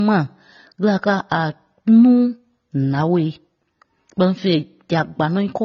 mai. Ɣîla káa a nuu nào kpɛ́ni fêi nya kpa nɔ́ íkɔɔ